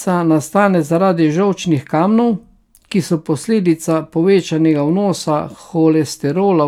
nastane zaradi žolčnih kamnov, ki so posledica povečanega vnosa holesterola